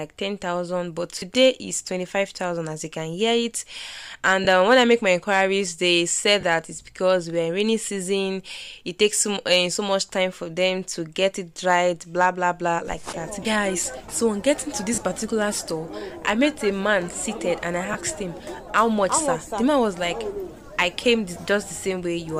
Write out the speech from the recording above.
like 10000 but today is 25000 as you can hear it and uh, when i make my inquiries they said that it's because we're in rainy season it takes so, uh, so much time for them to get it dried blah blah blah like that guys so on getting to this particular store i met a man seated and i asked him how much sir the man was like I came just the same way you